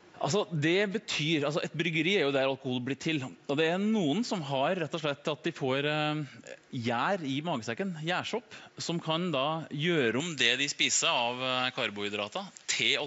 Altså, det betyr, altså Et bryggeri er jo der alkohol blir til. Og det er noen som har rett og slett at de får eh, gjær i magesekken, gjærsopp, som kan da gjøre om det de spiser av eh, karbohydrater, til